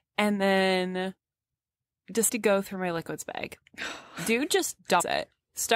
and then decide to go through my liquids bag. Dude just dumps it